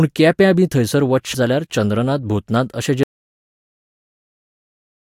पूण केप्यांबी थंयसर वचशात जाल्यार चंद्रनाथ भूतनाथ अशे जे